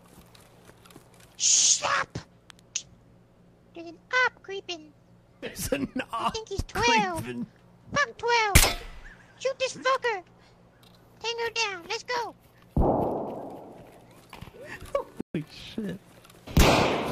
Stop! There's an op creeping. There's an op. I think he's 12. Creeping. Fuck 12. Shoot this fucker. Tango down. Let's go. Holy shit.